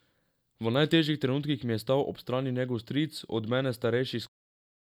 V najtežjih trenutkih mi je stal ob strani njegov stric, od mene starejši skoraj